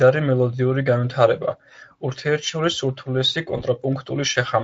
მდიდარი მელოდიური განვითარება, ურთიერთშორის ურთულესი კონტრაპუნქტული